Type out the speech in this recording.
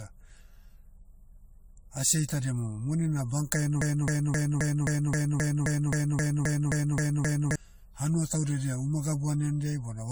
asia itadia momo. Moni na bankai enohom hanua taudia edia uma gabu aniandiai bona